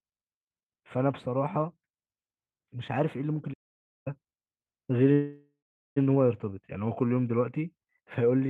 فانا بصراحة مش عارف ايه اللي ممكن غير ان هو يرتبط يعني هو كل يوم دلوقتي فيقول